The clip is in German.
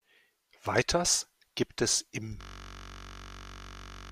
Weiters gibt es im